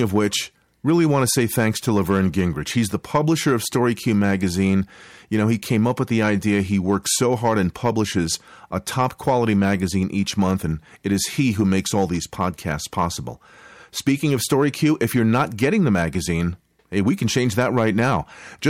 of which, really want to say thanks to Laverne Gingrich. He's the publisher of StoryQ magazine. You know, he came up with the idea. He works so hard and publishes a top quality magazine each month, and it is he who makes all these podcasts possible. Speaking of StoryQ, if you're not getting the magazine, Hey, we can change that right now.